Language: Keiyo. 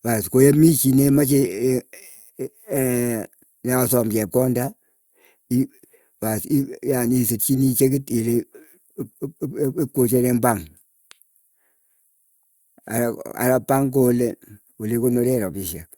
koyemii chii nekasom chekonda pas ii isirchini checkit ile ipko cher ing bank, ara bank koo ole kikonoree rapisyek.